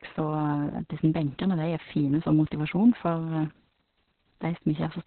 så, disse benkene de er fine som motivasjon for de som ikke er så